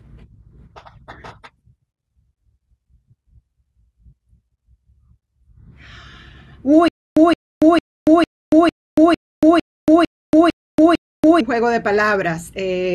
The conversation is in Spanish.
Uy, juego de palabras. Eh,